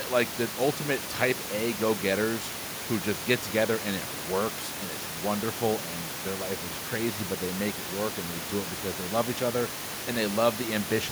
like the ultimate type A go getters who just get together and it works and it's wonderful and their life is crazy, but they make it work and they do it because they love each other and they love the ambition